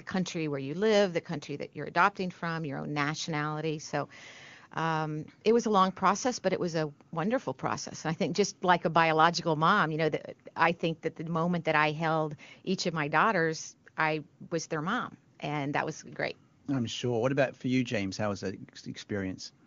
country where you live, the country that you're adopting from, your own nationality. So um, it was a long process, but it was a wonderful process. And I think, just like a biological mom, you know, the, I think that the moment that I held each of my daughters, I was their mom, and that was great. I'm sure. What about for you, James? How was that experience?